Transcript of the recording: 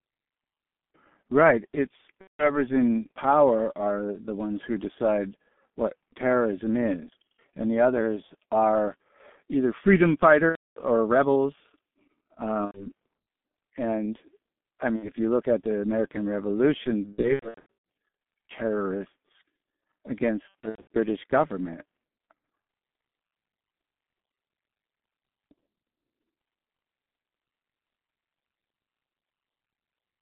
Right. It's in power are the ones who decide what terrorism is, and the others are either freedom fighters or rebels. Um, and I mean, if you look at the American Revolution, they were terrorists against the British government.